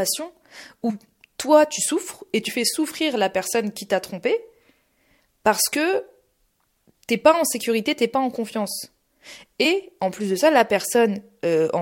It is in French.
relation, où toi, tu souffres et tu fais souffrir la personne qui t'a trompé, parce que t'es pas en sécurité, t'es pas en confiance. Et en plus de ça, la personne euh, en